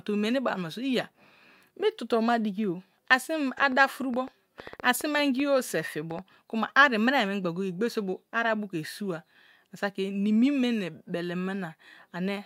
tomi meni bawa munosa imi tubo ma digi o a sin a da frurubo asin aingo own se fibo kuma ari mirat mei gba goye goye baiso bu ara buke sua ani saki nemi me na belema na ane